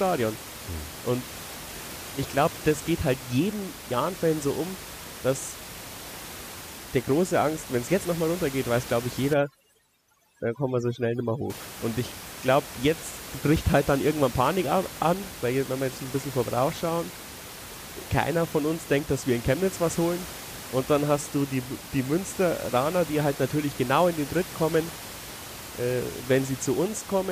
Stadion. Hm. Und ich glaube, das geht halt jedem Jahn-Fan so um, dass der große Angst, wenn es jetzt nochmal runtergeht, weiß, glaube ich, jeder, da kommen wir so schnell nicht mehr hoch. Und ich glaube, jetzt bricht halt dann irgendwann Panik an, weil wenn wir jetzt ein bisschen Verbrauch schauen, keiner von uns denkt, dass wir in Chemnitz was holen. Und dann hast du die, die Münsteraner, die halt natürlich genau in den Dritt kommen, äh, wenn sie zu uns kommen.